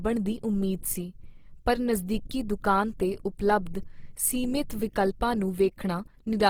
ਦੀ ਉਮੀਦ ਸੀ, ਪਰ ਨਜ਼ਦੀਕੀ ਦੁਕਾਨ 'ਤੇ ਉਪਲਬਧ ਸੀਮਤ ਵਿਕਲਪਾਂ ਨੂੰ ਵੇਖਣਾ